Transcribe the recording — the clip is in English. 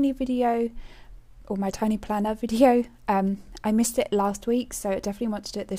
video or my tiny planner video. Um, I missed it last week, so I definitely want to do it this